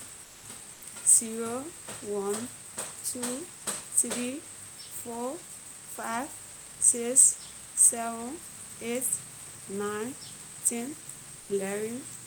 Zero, one, two, three, four, five, six, seven, eight, nine, ten, eleven,